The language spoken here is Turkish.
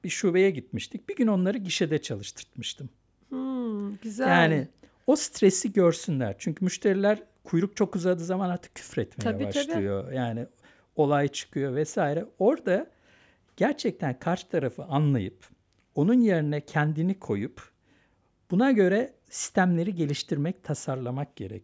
Bir şubeye gitmiştik. Bir gün onları gişede çalıştırtmıştım. Hmm, güzel. Yani o stresi görsünler. Çünkü müşteriler kuyruk çok uzadığı zaman artık küfretmeye tabii, başlıyor. Tabii. Yani olay çıkıyor vesaire. Orada gerçekten karşı tarafı anlayıp onun yerine kendini koyup buna göre sistemleri geliştirmek, tasarlamak gerekiyor.